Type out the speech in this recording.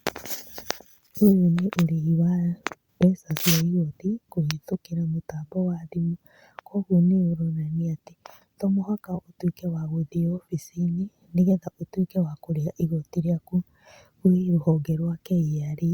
Ũyũ nĩ ũrĩhi wa mbeca cia yuthi kũhĩtũkĩra mũtambo wa thimũ. Kogwo nĩ ũronania atĩ to mũhaka ũtuĩke wa gũthiĩ obisi-inĩ nĩgetha ũtuĩke wa kũrĩha igoti rĩaku kwĩ rũhonge rwa KRA.